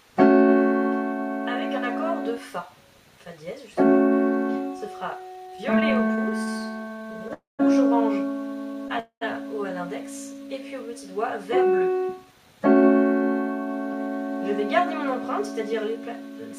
avec un accord de Fa, Fa dièse justement. Ce sera violet au pouce, rouge-orange à la, haut à l'index, et puis au petit doigt vert-bleu. Je vais garder mon empreinte, c'est-à-dire